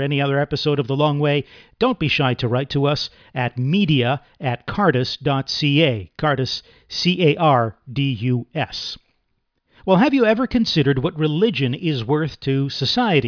any other episode of The Long Way, don't be shy to write to us at media at cardus.ca, cardus, C A R D U S. Well, have you ever considered what religion is worth to society?